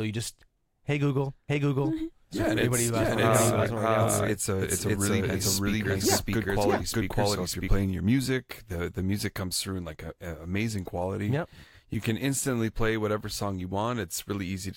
you just Hey Google. yeah, anybody who has uh, it's it's a it's a really mm-hmm. nice speaker. It's Yeah. good, good quality speaker. So if you're playing your music, the the music comes through in like a, a amazing quality. Yep. You can instantly play whatever song you want. It's really easy to